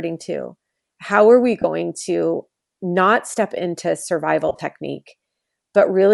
hurting too. How are we going to not step into survival technique, but really